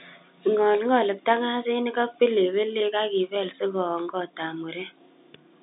Ing'olng'ol ptang'asinik ak pilipilik ak ibel sikooon kotab murek.